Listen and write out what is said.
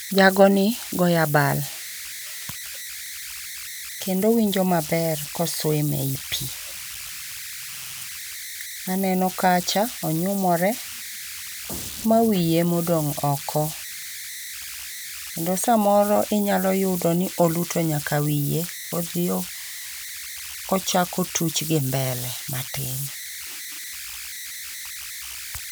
Jagoni goyo abal, kendo owinjo maber ko swim ei pi. Aneno kacha, onyumore ma wiye ema odong' oko, kendo samoro inyalo yudo ni oluto nyaka wiye, odhi ochako otuch gi mbele 5cs] matin.